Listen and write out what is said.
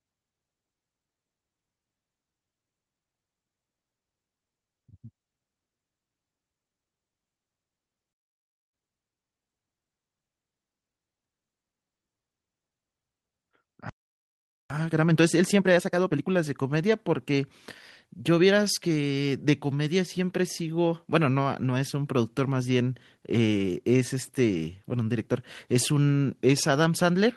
Ah, caramba, entonces él siempre ha sacado películas de comedia porque Yo vieras que de comedia siempre sigo, bueno, no, no es un productor, más bien eh, es este, bueno, un director, es un, es Adam Sandler,